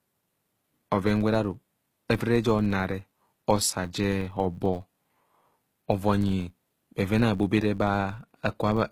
oven gwere evurere je onare osaje hobo ova onyi bheven ababa akubho